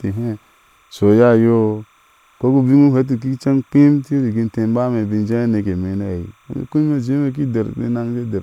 hé ashɔ yayo koagu biŋu heti kiceŋ u kpim iti rigi té imbaa me ibi jeé a aneke me ni ɛɛi iŋo u biku kúi ime u jéo ki der, enaŋ she der